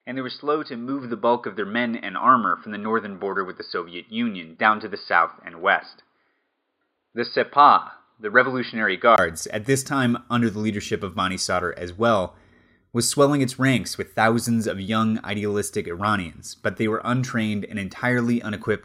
and they were slow to move the bulk of their men and armor from the northern border with the Soviet Union down to the south and west. The Sepa, the Revolutionary Guards, at this time under the leadership of Bani Sadr as well, was swelling its ranks with thousands of young, idealistic Iranians, but they were untrained and entirely unequipped